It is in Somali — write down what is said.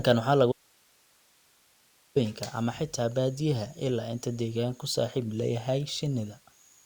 waxa lagu magaalooyinka, ama xataa baadiyaha, ilaa inta deegaanku saaxiib la yahay shinida.